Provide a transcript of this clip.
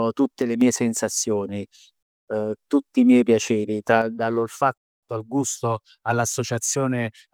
tutte le mie sensazioni, tutti i miei piaceri, dall'olfatto al gusto, all'associazione ai piatti